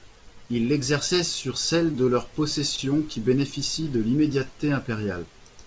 Ils l'exerçaient sur celles de leurs possessions qui bénéficient de l'immédiateté impériale.